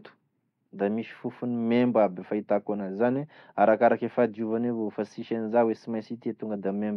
da misy fofony membo aby e fahitako enazy izany hoe arakaraky e fahadiovany evao fa sisy an'iza hoe sy mainsy ity tonga da membo